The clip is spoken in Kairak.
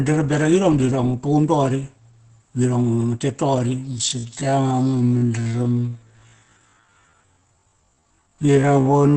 madaram berak irong di irong nga tuqum doqori. Ba irong nga tet toqori nasat yanga ma mandaram. Pi ravon,